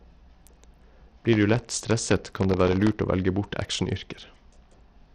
Blir du lett stresset, kan det være lurt å velge bort actionyrker.